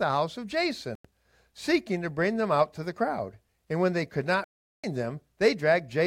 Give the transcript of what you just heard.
the house of Jason, seeking to bring them out to the crowd. And when they could not find them, they dragged